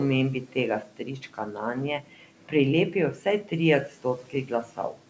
omembi tega strička nanje prilepijo vsaj trije odstotki glasov.